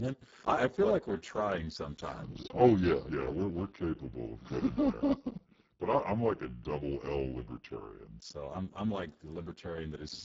I, I feel but, like we're trying sometimes. oh yeah, yeah, yeah, We're we're capable of getting there. but I, I'm like a double L libertarian. So I'm I'm like the libertarian that is